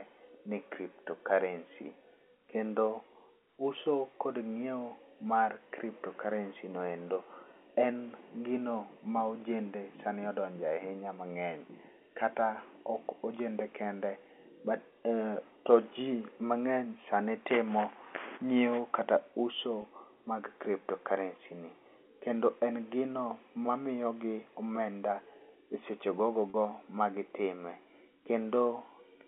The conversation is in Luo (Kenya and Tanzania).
ni crypto currency[cs.] Kendo uso kod ng'iewo mar crypto currency[cs.] no endo, en gino ma ojende sani odonje ahinya mang'eny kata ok ojende kende but to ji mang'eny sani timo ng'iewo kata uso mag crypto currency[cs.] ni. Kendo en gino mamiyogi omenda e seche ogogogo ma gitime. Kendo